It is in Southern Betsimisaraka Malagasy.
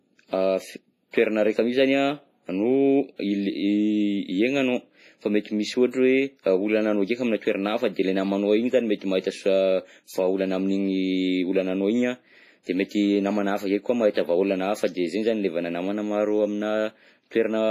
fi- toerana raika mi zany an no ile- iaignanao, fa mety misy ohatra hoe olanagnao ndreka aminà toerana hafa de ilay namanao igny zany mety mahita so- an vahaolana amin'igny olananao iny an, de mety namana hafa ndreky koa mahita vahaolana hafa de izay zany ilevana namana maro aminà toerana